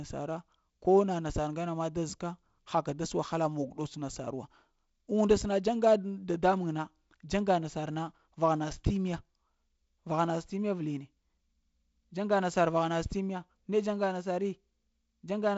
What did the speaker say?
nasara ko na nasar ŋgana ma da zəka, haka da wahala da mog dots nasarawa unda səna dyaŋga dadamuŋ na dzaŋg nasar na vahana sətimme, vaghana sətimme avəlini. Ɗzaŋga nasar rvaghana sətimm ya, ne dzaŋga nasari dzaŋga